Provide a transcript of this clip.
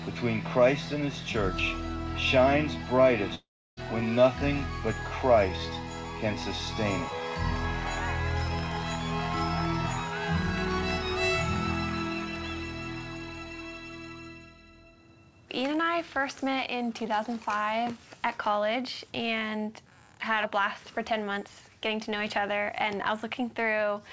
between Christ and His church shines brightest when nothing but Christ can sustain it. Ian and I first met in 2005 at college and had a blast for 10 months getting to know each other. And I was looking through